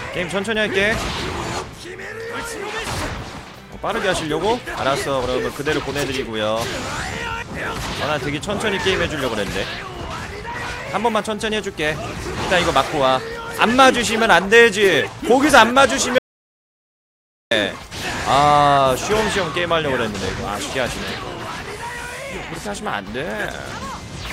게임 천천히 할게 어, 빠르게 하시려고? 알았어 그러면 그대로 보내드리고요 아나 되게 천천히 게임 해주려고 그랬는데 한 번만 천천히 해줄게 일단 이거 맞고 와안 맞으시면 안 되지 거기서 안 맞으시면 아 쉬엄쉬엄 게임하려고 그랬는데 이거 아쉽게 하시네 그렇게 하시면 안돼